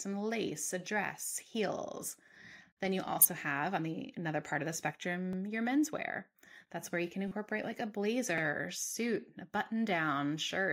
some lace, a dress, heels. Then you also have on the another part of the spectrum your menswear. That's where you can incorporate like a blazer, suit, a button-down shirt,